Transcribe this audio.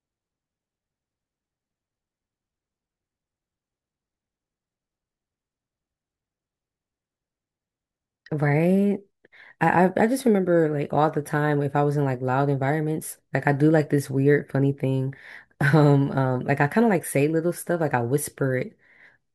Right? I, I I just remember like all the time if I was in like loud environments, like I do like this weird funny thing. Um, um, like I kind of like say little stuff, like I whisper it,